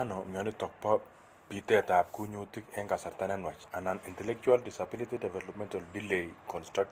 ano mionitok bo bitetab kunyutik eng' kasarta nenwach anan intellectual disability developmental delay contractures